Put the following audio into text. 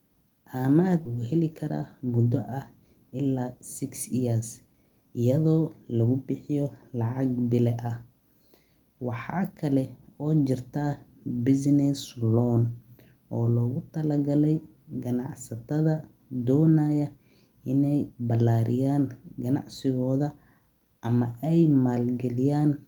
amahdan lagu heli mudo ah ilaa lix sano, waxaa loogu tala gale ganacsata, ama maal galiyan